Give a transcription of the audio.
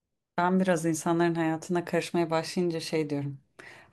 Ben biraz insanların hayatına karışmaya başlayınca şey diyorum.